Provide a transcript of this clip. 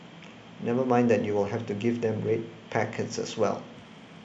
never mind that you will have to give them red packets as well